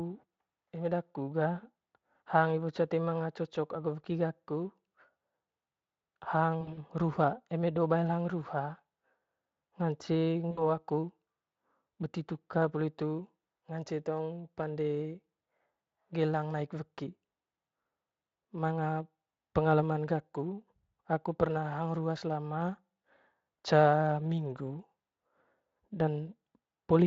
ga hang iwo toe ma cocok agu weki gaku hang ruha eme do bail hang ruha ngance aku beti tuka ngance tong pande gelang naik weki manga pengalaman gaku aku perna hang ruha selama ca minggu dan poli